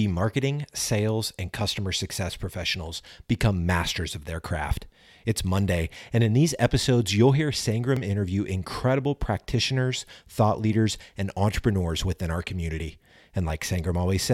marketing, sales, and customer success professionals become masters of their craft. It's Monday, and in these episodes, you'll hear Sangram interview incredible practitioners, thought leaders, and entrepreneurs within our community. And like Sangram always